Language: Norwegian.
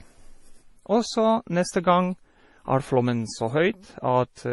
Og så, neste gang er flommen så høyt at